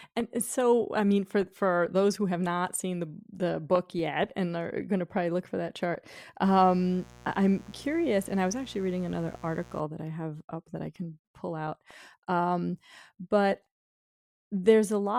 And so I mean for for those who have not seen the the book yet and are going to probably look for that chart. Um I'm curious and I was actually reading another article that I have up that I can pull out. Um but there's a lot